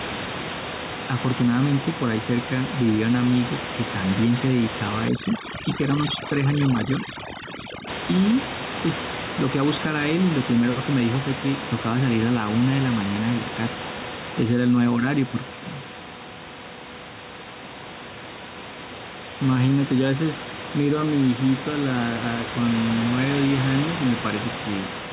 Afortunadamente, por ahí cerca vivía un amigo que también se dedicaba a eso y que era unos tres años mayor. Y pues lo fui a buscar a él y lo primero que me dijo fue que tocaba salir a la una de la mañana de la casa. Ese era el nuevo horario porque imagínate, yo a veces miro a mi hijito a la- a- con nueve o diez años y me parece que,